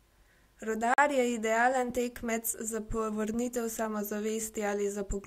Rudar je idealen tekmec za povrnitev samozavesti ali za